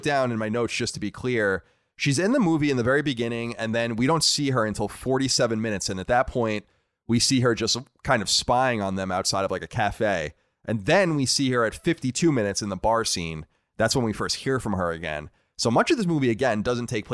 down in my notes just to be clear. She's in the movie in the very beginning, and then we don't see her until 47 minutes. And at that point, we see her just kind of spying on them outside of like a cafe. And then we see her at 52 minutes in the bar scene. That's when we first hear from her again. So much of this movie, again, doesn't take place